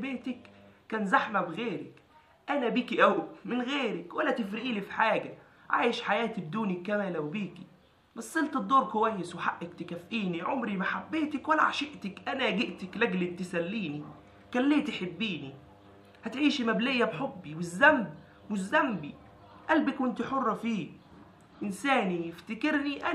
بيتك كان زحمة بغيرك أنا بيكي أوي من غيرك ولا تفرقيلي في حاجة عايش حياتي بدونك كما لو بيكي مثلت الدور كويس وحقك تكافئيني عمري ما حبيتك ولا عشقتك انا جئتك لاجل تسليني كان ليه تحبيني هتعيشي مبلية بحبي والذنب مش ذنبي قلبك وانت حرة فيه انساني افتكرني